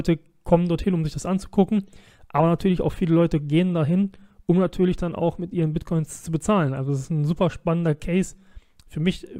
Leute kommen dorthin, um sich das anzugucken, aber natürlich auch viele Leute gehen dahin, um natürlich dann auch mit ihren Bitcoins zu bezahlen. Also es ist ein super spannender Case. Für mich